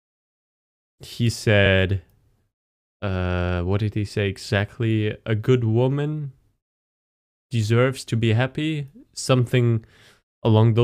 he said, uh, what did he say exactly? A good woman deserves to be happy, something along